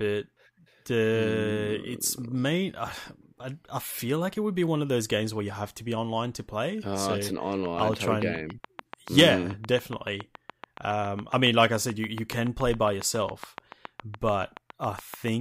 but it's main. Uh, I, I feel like it would be one of those games where you have to be online to play. Oh, so it's an online I'll try and, game. Yeah, mm. definitely. Um, I mean, like I said, you, you can play by yourself, but I think